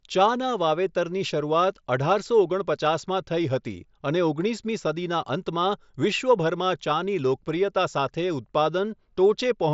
ચાના વાવેતરની શરૂઆત અઢારસો ઓગણપચાસમાં થઈ હતી અને ઓગણીસમી સદીના અંતમાં વિશ્વભરમાં ચાની લોકપ્રિયતા સાથે ઉત્પાદન ટોચે